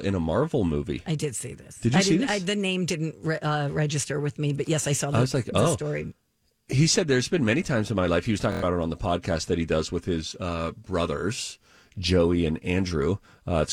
in a Marvel movie. I did see this. Did you I see this? I, the name didn't re- uh, register with me, but yes, I saw. The, I was like, the oh. story. He said, "There's been many times in my life." He was talking about it on the podcast that he does with his uh, brothers, Joey and Andrew. Uh, it's